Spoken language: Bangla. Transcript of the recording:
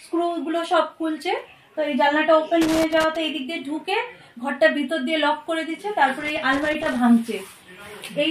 স্ক্রুগুলো সব খুলছে তো এই জানলাটা ওপেন হয়ে যাওয়াতে এই দিক দিয়ে ঢুকে ঘরটা ভিতর দিয়ে লক করে দিচ্ছে তারপরে এই আলমারিটা ভাঙছে এই